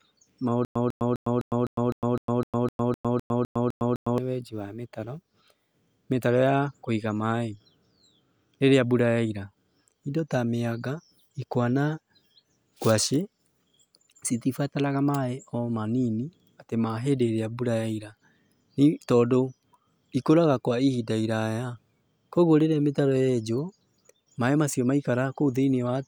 Maũndũ nĩ wenji wa mĩtaro, mĩtaro ya kũiga maĩ rĩrĩa mbura yaira. Ĩndo ta mĩanga, ikwa na ngwace citibataraga maĩ o manini atĩ mahĩndĩ ĩrĩa mbura yaira tondũ ikũraga kwa ihinda iraya. Koguo rĩrĩa mĩtaro yenjwo maĩ macio maikara kũu thĩinĩ wa